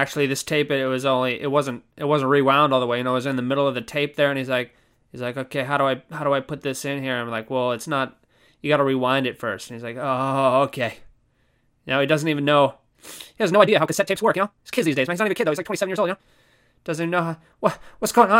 actually this tape it was only it wasn't it wasn't rewound all the way you know it was in the middle of the tape there and he's like he's like, okay, how do I how do I put this in here? I'm like, well, it's not. You got to rewind it first. And he's like, oh, okay. Now he doesn't even know. He has no idea how cassette tapes work. You know, he's kids these days, man. He's not even a kid though. He's like 27 years old. You know, doesn't even know how, what what's going on